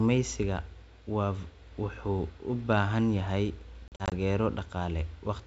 Kalluumeysiga Wav wuxuu u baahan yahay taageero dhaqaale waqti